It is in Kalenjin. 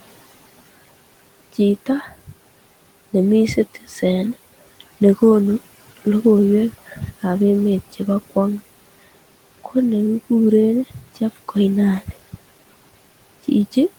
Chito nemoi citizen nii nekonu lokoiwek ab emet chebo kwony ko nekikure nii chef koinange chichi